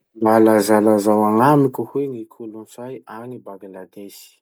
Mba lazalazao agnamiko hoe ny kolotsay agny Bangladesy?